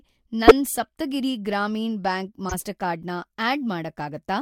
ನನ್‌ Saptagiri Grameen bank Mastercard ನ add ಮಾಡಕ್ಕಾಗತ್ತಾ?